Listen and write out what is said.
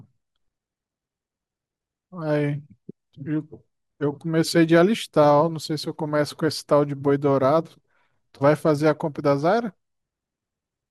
aí. Eu, eu comecei de alistar, ó. Não sei se eu começo com esse tal de boi dourado. Tu vai fazer a compra da Zara?